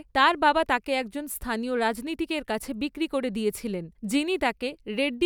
তার বাবা তাকে একজন স্থানীয় রাজনীতিকের কাছে বিক্রি করে দিয়েছিলেন, যিনি তাকে রেড্ডির